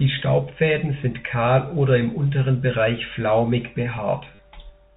Die Staubfäden sind kahl oder im unteren Bereich flaumig behaart.